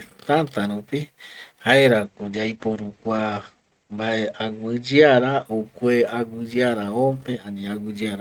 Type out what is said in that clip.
täta rupi, jaerako yaiporu kua mbae aguiyeara okue, aguiyeara ope, ani aguiyeara